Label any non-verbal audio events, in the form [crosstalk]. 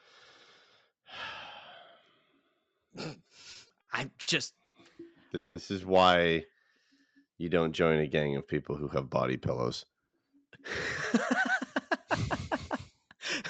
[sighs] I'm just. This is why you don't join a gang of people who have body pillows. [laughs]